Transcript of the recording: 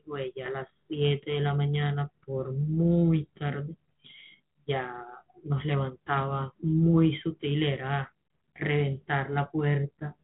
ella a las 7 de la mañana, por muy tarde, ya nos levantaba muy sutil, era reventar la puerta